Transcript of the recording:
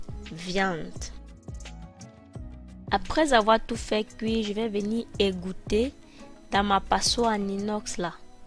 viande. Après avoir tout fait cuire, je vais venir égoutter dans ma passoire en inox là.